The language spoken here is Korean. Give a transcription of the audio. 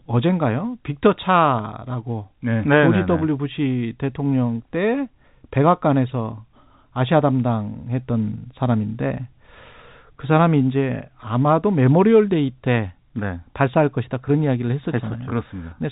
어젠가요? 빅터 차라고 네. 네 조지 네, 네, W 부시 대통령 때 백악관에서 아시아 담당했던 사람인데 그 사람이 이제 아마도 메모리얼 데이 때 네. 발사할 것이다 그런 이야기를 했었잖아요. 했었죠. 그렇습니다. 근데